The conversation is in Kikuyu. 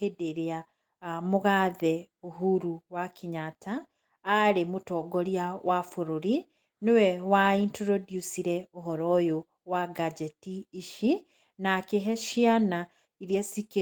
hĩndĩ ĩrĩa mũgathe Uhuru wa Kenyatta arĩ mũtongoria wa bũrũri, nĩwe wa introduce -ire ũhoro ũyũ wa gadget ici na akĩhe ciana ĩrĩa cikĩrĩ